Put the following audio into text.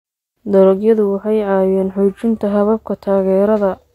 Dalagyadu waxay caawiyaan xoojinta hababka taageerada.